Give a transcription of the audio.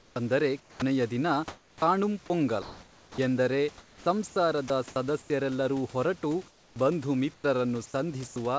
ಅಂದರೆ ಕೊನೆಯದಿನ ಕಾಣುಂ ಪೊಂಗಲ್ ಎಂದರೆ ಸಂಸಾರದ ಸದಸ್ಯರೆಲ್ಲರೂ ಹೊರಟು ಬಂಧು ಮಿತ್ರರನ್ನು ಸಂಧಿಸುವ